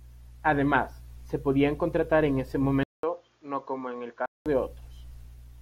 Además, se podían contratar en ese momento, no como en el caso de otros.